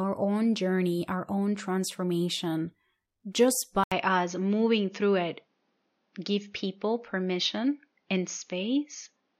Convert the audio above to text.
our own journey, our own transformation, just by us moving through it, give people permission and space